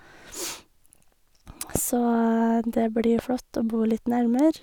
Så det blir flott å bo litt nærmere.